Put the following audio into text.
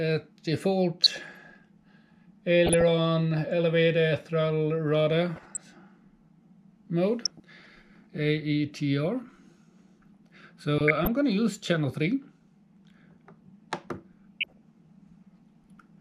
as default aileron elevator throttle rudder mode AETR. So I'm going to use channel 3